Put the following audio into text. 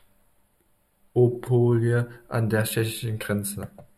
Opole, an der tschechischen Grenze.